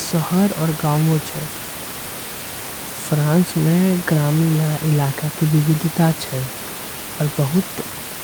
शहर आऊ गांव आऊ। ग्रामीण इलाका के विविधता हे आऊ बहुत